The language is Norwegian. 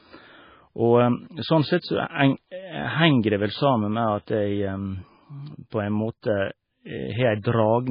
Og sånn sett så eng henger det vel sammen med at jeg på en måte har ei dragning